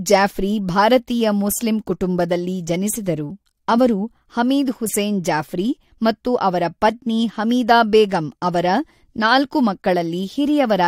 ಜಾಫ್ರಿ ಭಾರತೀಯ ಮುಸ್ಲಿಂ ಕುಟುಂಬದಲ್ಲಿ ಜನಿಸಿದರು, ಅವರು ಹಮೀದ್ ಹುಸೇನ್ ಜಾಫ್ರಿ ಮತ್ತು ಅವರ ಪತ್ನಿ ಹಮೀದಾ ಬೇಗಂ ಅವರ ನಾಲ್ಕು ಮಕ್ಕಳಲ್ಲಿ ಹಿರಿಯವರಾಗಿದ್ದರು.